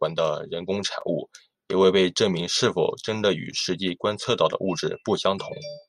关的人工产物也未被证明是否真的与实际观测到的物质不相同。